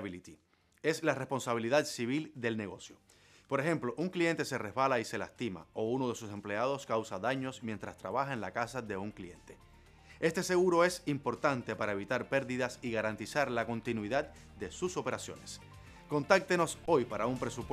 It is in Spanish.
Liability? Es la responsabilidad civil del negocio. Por ejemplo, un cliente se resbala y se lastima, o uno de sus empleados causa daños mientras trabaja en la casa de un cliente. Este seguro es importante para evitar pérdidas y garantizar la continuidad de sus operaciones. Contáctenos hoy para un presupuesto